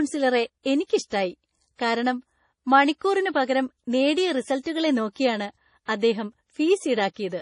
കൗൺസിലറെ എനിക്ക് ഇഷ്ടായി, കാരണം മണിക്കൂറിന് പകരം നേടിയ റിസൽറ്റുകളെ നോക്കിയാണ് അദ്ദേഹം ഫീസ് ഈടാക്കിയത്.